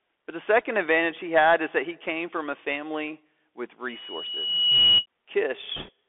But the second advantage he had is that he came from a family with resources. Kish